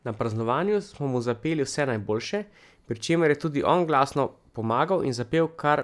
Na praznovanju smo mu zapeli Vse najboljše, pri čemer je tudi on glasno pomagal in zapel kar